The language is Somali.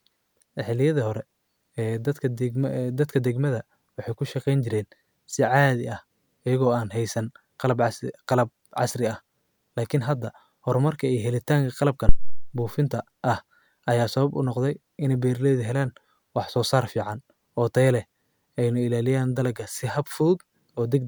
Xilliyeeda hore ee dadka degmada dadka degmada waxay ku shaqayn jireen si caadi ah iyagoo aan heysan qalab casri ah. Qalab casri ah laakiin hadda horumarka helaytaanka qalabkan buufinta ah ayaa sabab u noqday inay biirliyada helaan wax soo sarfican oo tae leh ay inuu ilaaliyaan dalaga si hab fudud oo degdeg